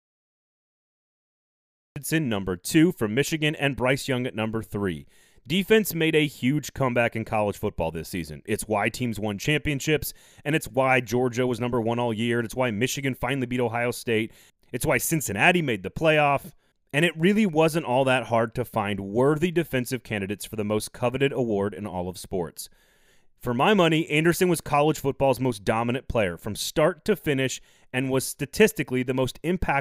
Hutchinson, number two, from Michigan, and Bryce Young at number three. Defense made a huge comeback in college football this season. It's why teams won championships, and it's why Georgia was number one all year, and it's why Michigan finally beat Ohio State. It's why Cincinnati made the playoff. And it really wasn't all that hard to find worthy defensive candidates for the most coveted award in all of sports. For my money, Anderson was college football's most dominant player from start to finish and was statistically the most impactful